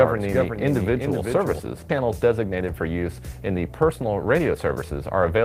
governing the individual services, channels designated for use in the personal radio services are